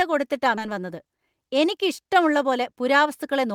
കൊടുത്തിട്ടാ കാണാൻ വന്നത് , എനിക്ക് ഇഷ്ടള്ള പോലെ പുരാവസ്തുക്കളെ